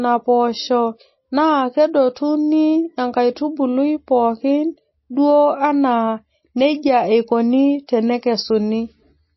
poosho naa kedotuni enkaitubului pooki duo anaa neija eikoni tenekesuni.